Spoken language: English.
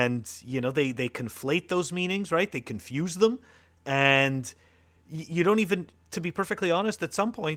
and you know they they conflate those meanings right they confuse them and you don't even to be perfectly honest at some point